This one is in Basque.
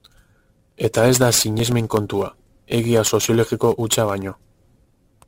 Eta ez da sinesmen kontua, egia soziologiko hutsa baino.